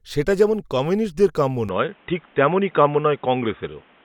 সেটা যেমন কমিউনিস্টদের কাম্য নয়, ঠিক তেমনই কাম্য নয় কংগ্রেসেরও